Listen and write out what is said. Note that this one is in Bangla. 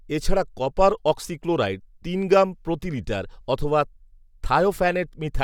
এছাড়া কপার অক্সি ক্লোরাইড তিন গ্রাম প্রতি লিটার অথবা থায়োফ্যানেট মিথাইল